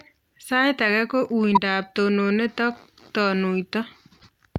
saitake ko uindop tononet ak tanuito